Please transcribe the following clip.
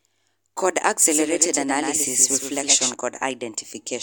kod accelerated analysis, reflection kod identification